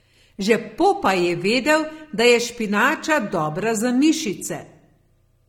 Že Popaj je vedel, da je špinača dobra za mišice.